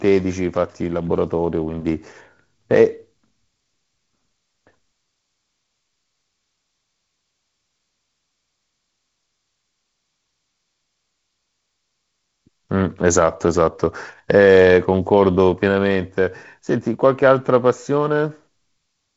sintetici fatti in laboratorio, quindi... eh, Mm, esatto, esatto. Eh, concordo pienamente. Senti, qualche altra passione?